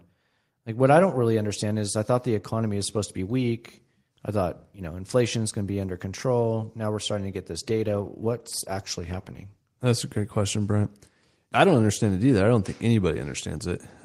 Like what I don't really understand is I thought the economy is supposed to be weak. I thought, you know, inflation is going to be under control. Now we're starting to get this data. What's actually happening? That's a great question, Brent. I don't understand it either. I don't think anybody understands it.